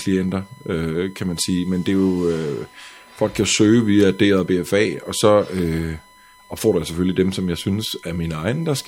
klienter, øh, kan man sige. Men det er jo, øh, folk kan jo søge via DR og BFA, og så øh, får der selvfølgelig dem, som jeg synes er mine egne, der skal